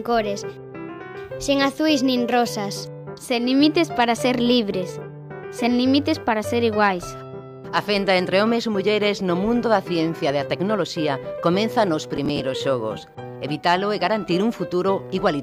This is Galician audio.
cores, sen azuis nin rosas. Sen límites para ser libres, sen límites para ser iguais. A fenda entre homes e mulleres no mundo da ciencia e da tecnoloxía comeza nos primeiros xogos. Evitalo e garantir un futuro igualitario